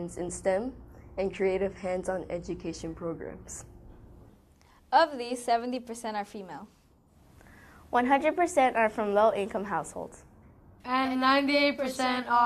in STEM and creative hands on education programs. Of these, 70% are female. 100% are from low income households. And 98%